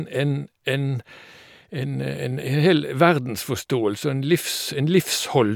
en en en en en hel verdensforståelse og en livs en livsholdning.